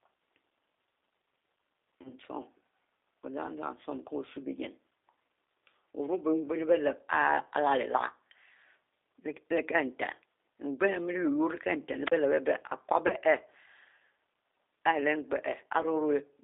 Nzum ozan-zan nsum ko sue bie ninne orubiu nghieh leh bie lep, leh-leh kie nten nghieh ari imile uyuro leh kie nten iquep ari ruie-ruie